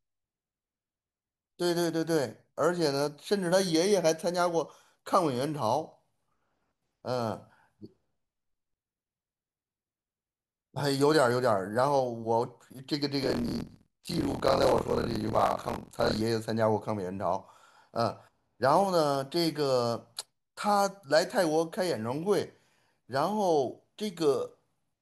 对对对对，而且呢，甚至他爷爷还参加过抗美援朝，嗯，还有点儿有点儿。然后我这个这个，你记住刚才我说的这句话啊，抗他爷爷参加过抗美援朝，嗯，然后呢，这个他来泰国开演唱会，然后这个